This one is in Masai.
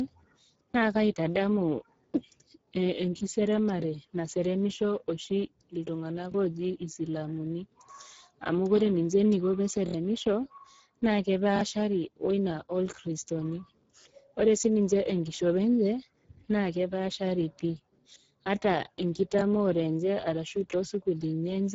naake aitadamu enkiseremare naseremisho oshi iltung'ana ooji isilamuni amu ore ninche eneiko pee eseremisho naa kepaashari wo Ina oo ilkiristoni, ore sii ninye enkishopo enye, naa kepaashari pii, ata enkitamoore enye too isukulini enye,